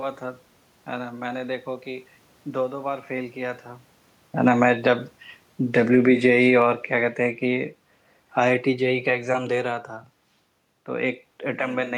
था है ना मैंने देखो कि दो दो बार फेल किया था है ना मैं जब डब्ल्यू बी जे ई और क्या कहते हैं कि आईआईटी जेई का एग्ज़ाम दे रहा था, तो एक अटेम्प्ट में